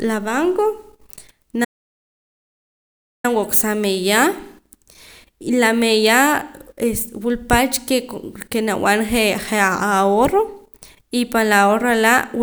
la banco nawaqsaam meeya y la meeya es wulpacha ke koo kenab'an je' je a ahorro y pan la ahorro laa'